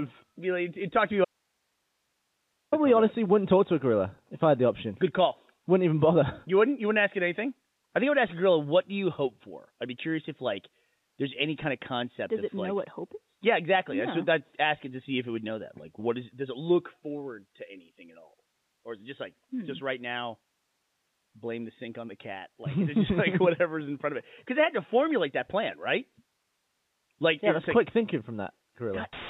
it be like, it'd talk to me about probably honestly about. wouldn't talk to a gorilla if I had the option. Good call. Wouldn't even bother. You wouldn't. You wouldn't ask it anything. I think I would ask a gorilla, "What do you hope for?" I'd be curious if like there's any kind of concept. Does it know like, what hope is? Yeah, exactly. Yeah. That's that ask it to see if it would know that. Like, what is? Does it look forward to anything at all, or is it just like hmm. just right now? blame the sink on the cat? Like, is it just like whatever's in front of it? Because they had to formulate that plan, right? Like, yeah, that's like, quick thinking from that gorilla.